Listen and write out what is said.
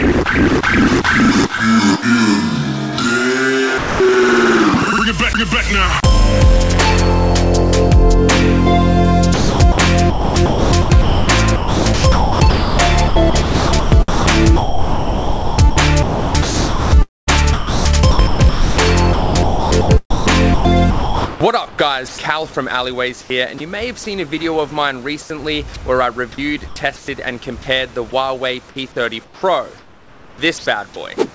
What up guys, Cal from Alleyways here, and you may have seen a video of mine recently where I reviewed, tested, and compared the Huawei P30 Pro, this bad boy.